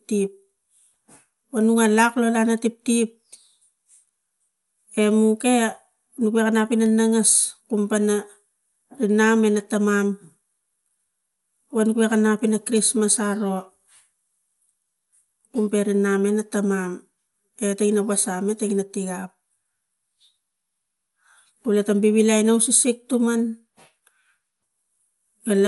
tiptip vo nu a lak lo ian tiptip emuk e i wekanap ina nangas kumpana ri nam ina tamam wagi wakanap ina krismas aro kum para namina tamang e te napa sami ta votigap, ina tang bivilai usisik tuman na